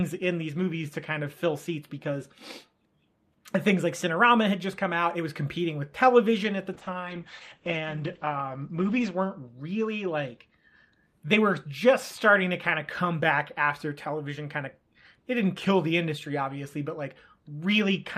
in these movies to kind of fill seats because things like Cinerama had just come out. It was competing with television at the time, and um, movies weren't really like they were just starting to kind of come back after television kind of it didn't kill the industry obviously but like really kind